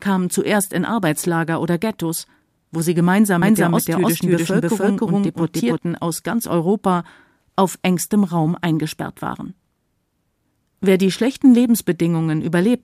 kamen zuerst in Arbeitslager oder Ghettos, wo sie gemeinsam mit der ostjüdischen Bevölkerung und Deportierten aus ganz Europa auf engstem Raum eingesperrt waren. Wer die schlechten Lebensbedingungen überlebte,